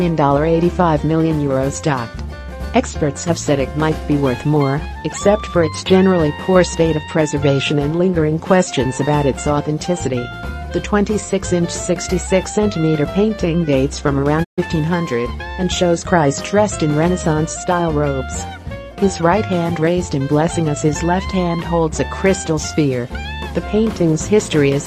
85 million euros docked. Experts have said it might be worth more, except for its generally poor state of preservation and lingering questions about its authenticity. The 26-inch 66 centimeter painting dates from around 1500 and shows Christ dressed in Renaissance-style robes. His right hand raised in blessing as his left hand holds a crystal sphere. The painting's history is